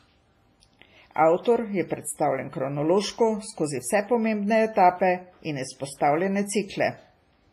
Avtor je predstavljen kronološko skozi vse pomembne etape in izpostavljene cikle.